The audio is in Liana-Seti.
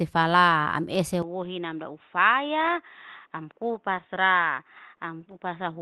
safala. Am ese lua wohin nam daufaya, am kupasraa. Am kupas hua